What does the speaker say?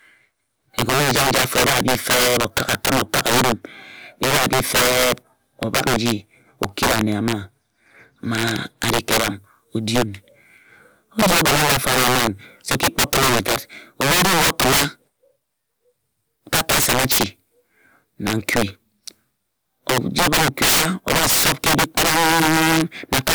Egome eja aji e bha bhi feep o kak akang o kak eyim e bha bhi feep o bhak nji o kiri ane ama mma a ri ka ebham o di wun, o di egome aji afo ano eman se o ki kpo kǝm ejum nji tat ebhu e ri nji o kǝma kakasan ghachi na nkui o ji bhong nkui eya o bha sop ka ebhi kparang na